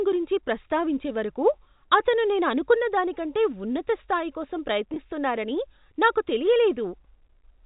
గురించి ప్రస్తావించే వరకు అతను నేను అనుకున్న దానికంటే ఉన్నత స్థాయి కోసం ప్రయత్నిస్తున్నారని నాకు తెలియలేదు.